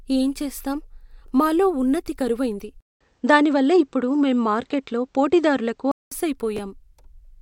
ఏం చేస్తాం, మాలో ఉన్నతి కరువైంది, దానివల్ల ఇప్పుడు మేం మార్కెట్లో పోటీదారులకి అలుసైపోయాం.